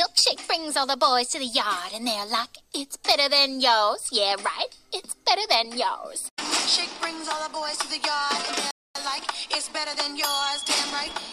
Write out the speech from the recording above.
milkshake brings all the boys to the yard, and they're like, it's better than yours. Yeah, right? It's better than yours. Milkshake brings all the boys to the yard, and they're like, it's better than yours. Damn right,